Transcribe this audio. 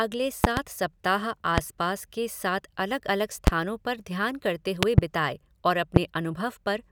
अगले सात सप्ताह आसपास के सात अलग अलग स्थानों पर ध्यान करते हुए बिताए और अपने अनुभव पर